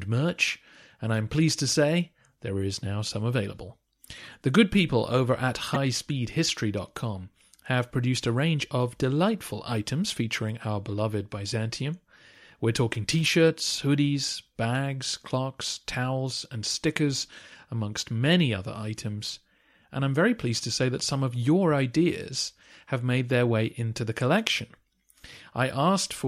merch, and I'm pleased to say there is now some available. The good people over at highspeedhistory.com have produced a range of delightful items featuring our beloved Byzantium. We're talking t shirts, hoodies, bags, clocks, towels, and stickers, amongst many other items and I'm very pleased to say that some of your ideas have made their way into the collection. I asked for